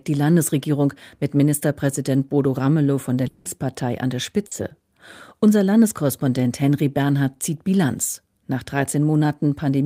die Landesregierung mit Ministerpräsident Bodo Ramelow von der Linkspartei an der Spitze? Unser Landeskorrespondent Henry Bernhard zieht Bilanz. Nach 13 Monaten